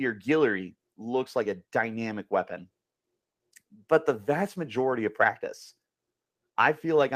Guillory looks like a dynamic weapon. But the vast majority of practice, I feel like